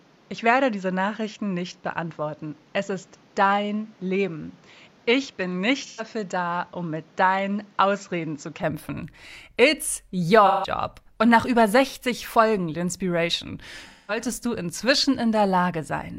Ich werde diese Nachrichten nicht beantworten. Es ist dein Leben. Ich bin nicht dafür da, um mit deinen Ausreden zu kämpfen. It's your job. Und nach über 60 Folgen Linspiration solltest du inzwischen in der Lage sein,